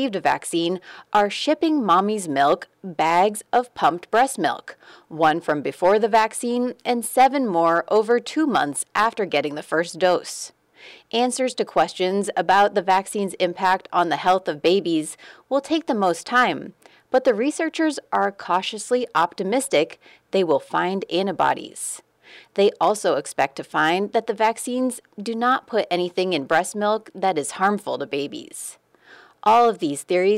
a vaccine are shipping mommy's milk bags of pumped breast milk, one from before the vaccine and seven more over two months after getting the first dose answers to questions about the vaccine's impact on the health of babies will take the most time, but the researchers are cautiously optimistic they will find antibodies. They also expect to find that the vaccines do not put anything in breast milk that is harmful to babies. All of these theories